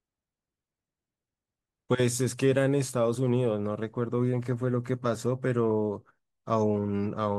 Pues es que era en Estados Unidos, no recuerdo bien qué fue lo que pasó, pero a un, a un